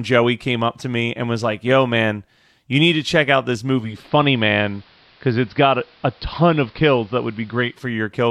Joey came up to me and was like, Yo, man, you need to check out this movie, Funny Man, because it's got a, a ton of kills that would be great for your kill